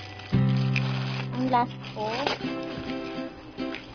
ang last po.